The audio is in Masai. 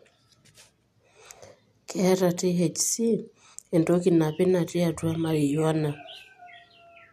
keeta THC, entoki napii naati atua marijuana.